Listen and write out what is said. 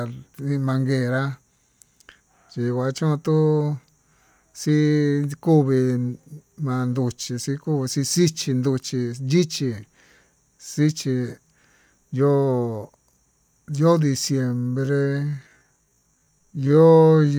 iin manquera iin nguachón tuu xii kovii manduchí xii kuuxii xichí nruchí, yichí yichí yo'ó yo'ó diciemnre yo'ó